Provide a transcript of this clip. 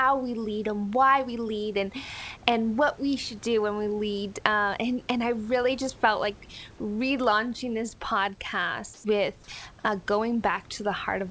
we lead and why we lead and and what we should do when we lead. Uh, and and I really just felt like relaunching this podcast with uh, going back to the heart of